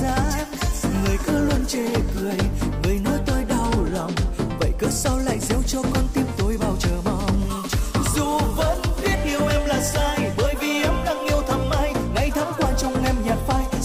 gian người cứ luôn chê cười người nói tôi đau lòng vậy cớ sao lại gieo cho con tim